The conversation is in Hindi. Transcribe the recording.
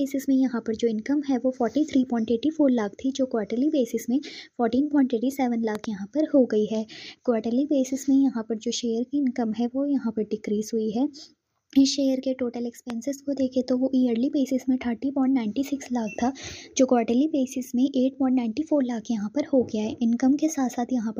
बेसिस में यहाँ पर जो इनकम है वो forty three point eighty four lakh थी जो क्वार्टरली बेसिस में सेवन लाख यहाँ पर हो गई है क्वार्टरली बेसिस में यहाँ पर जो शेयर की इनकम है वो यहाँ पर डिक्रीज़ हुई है इस शेयर के टोटल एक्सपेंसेस को देखें तो वो ईयरली बेसिस में thirty point ninety six lakh था जो क्वार्टरली बेसिस में eight point ninety four lakh यहाँ पर हो गया है इनकम के साथ साथ यहाँ